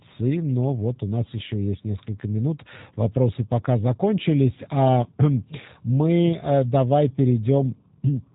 молодцы, но вот у нас еще есть несколько минут. Вопросы пока закончились, а мы э, давай перейдем...